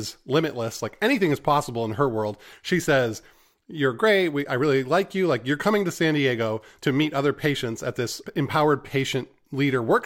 limitless. Like anything is possible in her world. She says, you're great. We, I really like you. Like you're coming to San Diego to meet other patients at this empowered patient leader